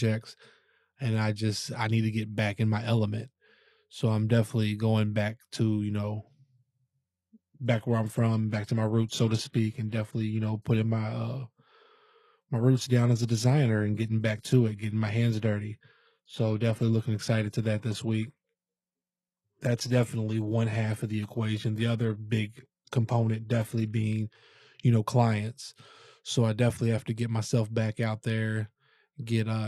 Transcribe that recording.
projects, and I just I need to get back in my element. So I'm definitely going back to you know back where I'm from, back to my roots, so to speak, and definitely, you know, putting my uh my roots down as a designer and getting back to it, getting my hands dirty. So definitely looking excited to that this week. That's definitely one half of the equation. The other big component definitely being, you know, clients. So I definitely have to get myself back out there, get uh